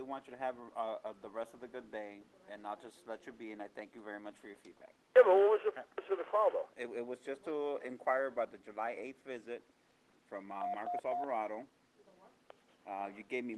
want you to have uh, uh, the rest of the good day, and I'll just let you be, and I thank you very much for your feedback. Yeah, but what was the purpose of the call, though? It, it, was just to inquire about the July 8th visit from uh, Marcus Alvarado. Uh, you gave me